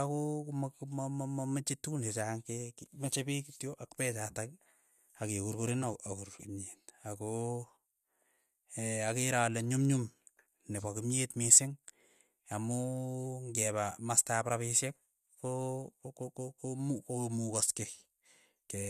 koo koma ma- ma- ma- mamechei tukun chechang, meche peek kityo ak pek chatak ak kekurkuren ako akorur kimyet, ako akeere ale nyumnyum nepo kimyet mising amu ngepa mastap rapishek ko- ko- ko- ko- komu komukaskei ke-